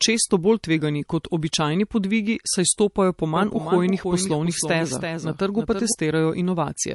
često bolj tvegani kot običajni podvigi, saj stopajo po manj uhojenih poslovnih stezah, na trgu pa testirajo inovacije.